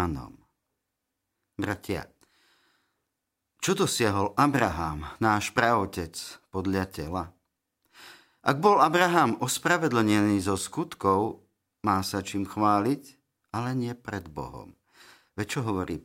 Rimanom. Bratia, čo dosiahol Abraham, náš praotec, podľa tela? Ak bol Abraham ospravedlnený zo skutkov, má sa čím chváliť, ale nie pred Bohom. Veď čo hovorí